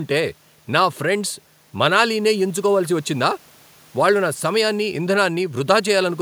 నా ఫ్రెండ్స్ మనాలినే ఎంచుకోవలసి వచ్చిందా? వాళ్ళు నా సమయాన్ని, ఇంధనాన్ని వృధా చేయాలనుకున్నట్టు